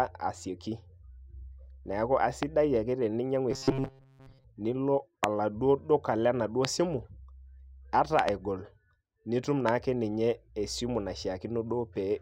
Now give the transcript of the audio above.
asieki. Neeku asidai ake teninyang'u esimu, nilo aladuo duka le naduo simu, ata egol, nitum nake ninye esimu naishaakino duo pe